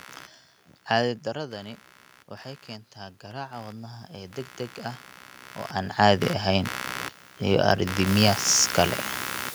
Caadi-darradani waxay keentaa garaaca wadnaha oo degdeg ah oo aan caadi ahayn (tachycardia) iyo arrhythmias kale.